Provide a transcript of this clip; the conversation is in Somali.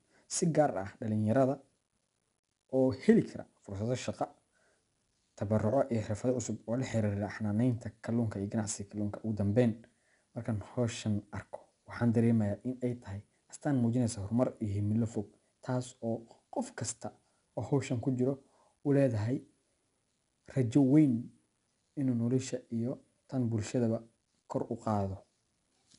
si gaar ah dhalinyarada oo heli kara fursado shaqo, tababarro iyo xirfado cusub oo la xiriira xanaaneynta kalluunka iyo ganacsiga kalluunka. Ugu dambeyn, markaan hawshan arko, waxaan dareemayaa in ay tahay astaan muujinaysa horumar iyo himilo fog, taas oo qof kasta oo hawshan ku jira uu leeyahay ini rajo weyn oo ah in uu noloshiisa iyo tan bulshadiisaba kor u qaado.